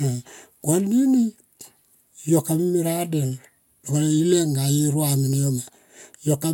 a ko anini yo kame rade anga ileng ga i ye rua mene yo ma yo kam